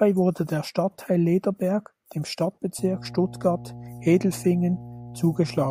wurde der Stadtteil Lederberg dem Stadtbezirk Stuttgart-Hedelfingen zugeschlagen.